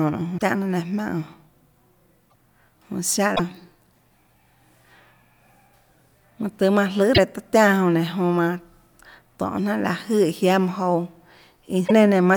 jmaønhå tiánhã jnanàjmaùnhà jonã siáhã mønâ tøhê manã jløhà reã taã tiánã jonã nénå jonã manã tónhå jnanà láhå jøè eã jiáâ manã jouãjmaùnhà nenã manã